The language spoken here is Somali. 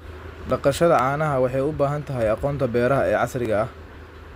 Dhaqashada caanaha waxay u baahan tahay aqoonta beeraha ee casriga ah.